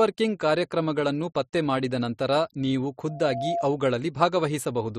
Networking ಕಾರ್ಯಕ್ರಮಗಳನ್ನು ಪತ್ತೆಮಾಡಿದ ನಂತರ, ನೀವು ಖುದ್ದಾಗಿ ಅವುಗಳಲ್ಲಿ ಭಾಗವಹಿಸಬಹುದು.